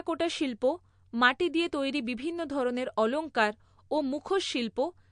terracotta শিল্প মাটি দিয়ে তৈরি বিভিন্ন ধরনের অলংকার ও মুখোশ শিল্প